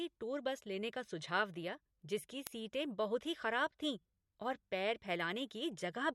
tour bus लेने का सुझाव दिया जिसकी सीटें बहुत ही खराब थीं और पैर फैलाने की जगह